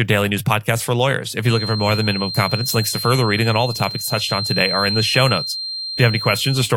your daily news podcast for lawyers. If you're looking for more than Minimum Competence, links to further reading on all the topics touched on today are in the show notes. If you have any questions or story